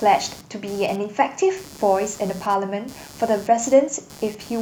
pledged to be an effective voice in the Parliament for the residents if he